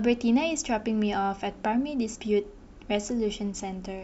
Albertina is dropping me off at Primary Dispute Resolution Centre